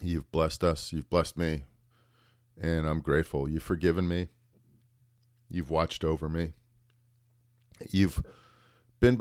You've blessed us, you've blessed me, and I'm grateful. You've forgiven me, you've watched over me, you've been